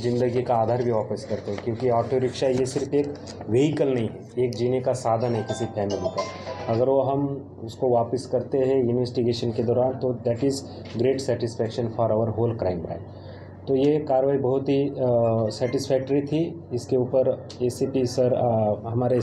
ज़िंदगी का आधार भी वापस करते हैं क्योंकि ऑटो रिक्शा ये सिर्फ एक व्हीकल नहीं है एक जीने का साधन है किसी फैमिली का अगर वो हम उसको वापस करते हैं इन्वेस्टिगेशन के दौरान तो that is great satisfaction for our whole crime branch तो ये कार्रवाई बहुत ही सेटिस्फैक्ट्री थी इसके ऊपर ए सर आ, हमारे